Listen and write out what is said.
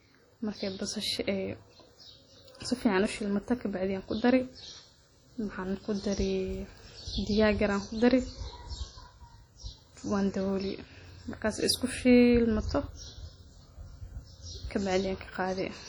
markay basasha si fican ushiimato kabacdi ayan kudari maxan kudaari, digaag yar anku dari wan dabooli, markas isku shiilmato kabacdi anka qaadi